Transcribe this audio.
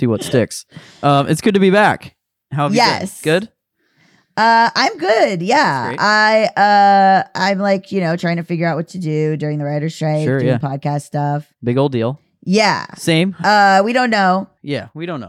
what sticks. Um, it's good to be back. How have Yes. you been? Good. Uh, I'm good. Yeah, I uh, I'm like you know trying to figure out what to do during the writer's strike, Sure, doing yeah. podcast stuff. Big old deal. Yeah. Same. Uh, we don't know. Yeah, we don't